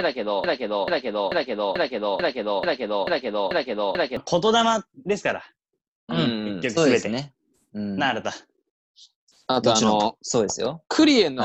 あ、言霊ですから、うんん。結そう局で全て。ね。うんなるなた。あとあの、そうですよ。クリエの